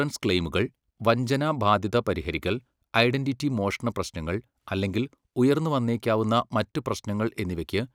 ക്ലെയിമുകൾ, വഞ്ചന ബാധ്യത പരിഹരിക്കൽ, ഐഡന്റിറ്റി മോഷണ പ്രശ്നങ്ങൾ, അല്ലെങ്കിൽ ഉയർന്നുവന്നേക്കാവുന്ന മറ്റ് പ്രശ്നങ്ങൾ എന്നിവയ്ക്ക്